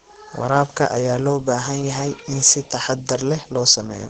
Waraabka ayaa loo baahan yahay in si taxadar leh loo sameeyo.